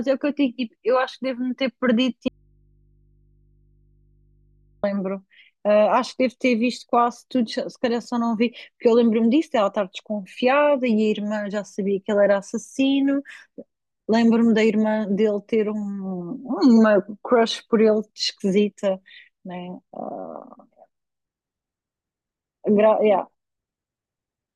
É o que eu digo, tipo, eu acho que devo-me ter perdido tipo, lembro. Ah, acho que devo ter visto quase tudo, já- se calhar só não vi, porque eu lembro-me disso, dela estar desconfiada e a irmã já sabia que ele era assassino. Lembro-me da irmã dele ter um, uma crush por ele esquisita, né? Ah, gra- yeah,